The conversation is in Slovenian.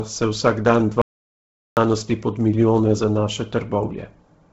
se vsak dan dva znanosti pod milijone za naše Trbovlje!